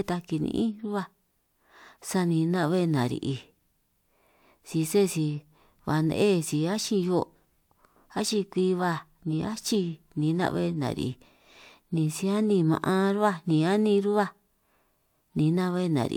taj kini'ín ruhuaj, sani na'be nari'ij si sé si ba ne'ej si achin hio achin kwi baj ni achi, ni na'be nari'ij ni si anin ma'an ruhua ni anin ruhuaj ni na'be nari'ij.